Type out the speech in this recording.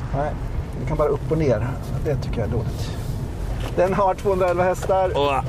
Nej, du kan bara upp och ner. Det tycker jag är dåligt. Den har 211 hästar. Oh.